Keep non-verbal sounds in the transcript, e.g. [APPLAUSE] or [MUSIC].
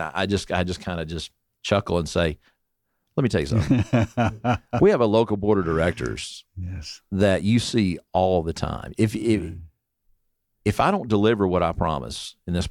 I, I just I just kind of just chuckle and say, "Let me tell you something. [LAUGHS] we have a local board of directors yes. that you see all the time. If, if if I don't deliver what I promise in this